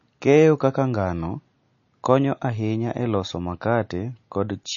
Keyo kaka ngano konyo ahinya e loso makate kod